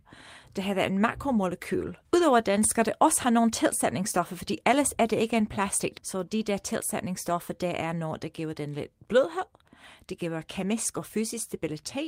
det hedder en makromolekyl. Udover den skal det også have nogle tilsætningsstoffer, fordi ellers er det ikke en plastik. Så de der tilsætningsstoffer, det er noget, der giver den lidt blødhed, det giver kemisk og fysisk stabilitet.